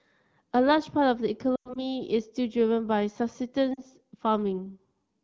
a large part of the economy is still driven by farming